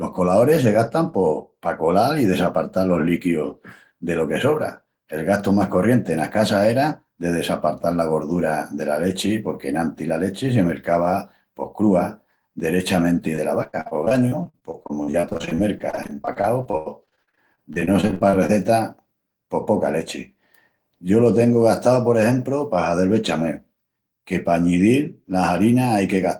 Los colaoris se gastan pos pa colal i desapartal los líquius delo que sobra. El gastu más corrienti enas casas era de desapartal la gordura dela lechi porque enantis la lechi se mercava pos crúa derechamenti dela vaca. Ogañu, pos comu ya tó se merca empacau pos... de no sel pa rezetas, pos poca lechi. Yo lo tengu gastau, por exempru, pa hazel bechamel, que pa añidil la harina, ai que